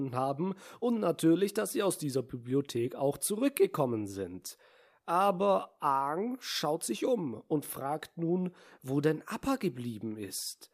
haben und natürlich, dass sie aus dieser Bibliothek auch zurückgekommen sind. Aber Aang schaut sich um und fragt nun, wo denn Appa geblieben ist.